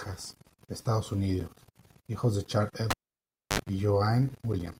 Texas, Estados Unidos, hijo Charles Edward y Jo-Ann Williams.